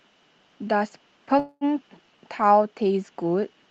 does Png Tao taste good